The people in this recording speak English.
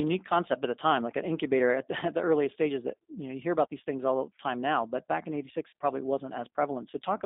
unique concept at the time, like an incubator at the, at the, earliest stages that you know you hear about these things all the time now, but back in 86 it probably wasn't as prevalent. So talk